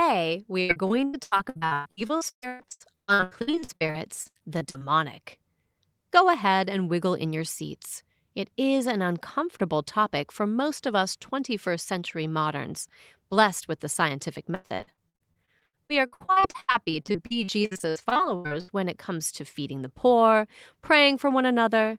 today we are going to talk about evil spirits, unclean spirits, the demonic. Go ahead and wiggle in your seats. It is an uncomfortable topic for most of us 21st century moderns, blessed with the scientific method. We are quite happy to be Jesus' followers when it comes to feeding the poor, praying for one another,